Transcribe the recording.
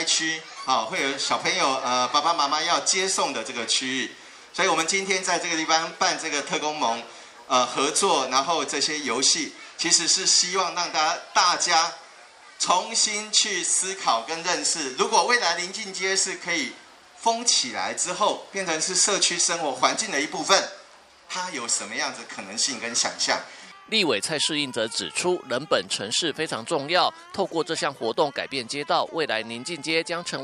区，好会有小朋友呃爸爸妈妈要接送的这个区域。所以我们今天在这个地方办这个特工盟，呃合作，然后这些游戏，其实是希望让大家大家。重新去思考跟认识，如果未来宁静街是可以封起来之后，变成是社区生活环境的一部分，它有什么样子可能性跟想象？立委蔡适应则指出，人本城市非常重要。透过这项活动改变街道，未来宁静街将成